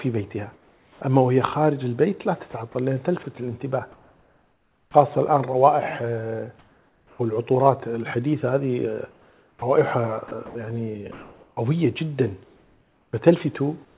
في بيتها أما وهي خارج البيت لا تتعطر لأنها تلفت الانتباه خاصة الآن روائح آه، والعطورات الحديثة هذه آه، روائحها آه، يعني قوية جدا فتلفت